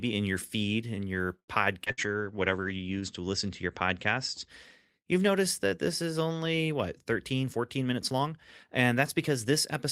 maybe in your feed, in your pod catcher, whatever you use to listen to your podcasts, You've noticed that this is only, what, 13, 14 minutes long? And that's because this